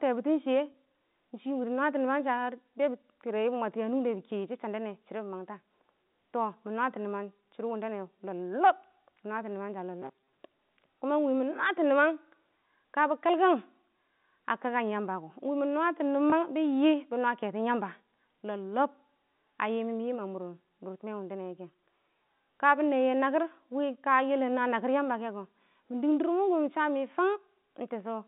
tɛbɪtɪn shɪyɛ dɪ nwatɔ nɪmansha ar be kuma bɪ mwatɔyɛ a nungdə kɛ bɪ kɛ yɪ shɪ shandɛ nɛ shɪdɔ bɪ mangtɔ mɪ nwatɔ nɪma shɪdɔ wɪnɪ wɔ lɔblɔb mɪ nwatɔ nɪmansa lɔb-lɔb kɔn mɪ nwatɔ nɪma kabɪ, kalkang a kakang Yamba kɔ, ɪng wɪ nwatɔ nɪma bɪ yɪ bɪ nwa kɛtɔn Yamba lɔb-lɔb a yiim mɪ mɪ yɪm a mʊr dʊrtɪmɛ wɪndɛ, kɛ kabɪ nɛɪyɛ nakɪr wɪ ka yɛlɛm wɪ nakir Yamba kɛ kɔ mɪ dɪng dʊrmɪn mɪ sha mɪ fang ɪng tɛshʊ.